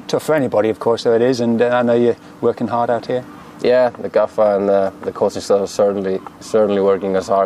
tough for anybody, of course, though it is, and uh, I know you're working hard out here. Yeah, the gaffer and the the coaches are certainly certainly working as hard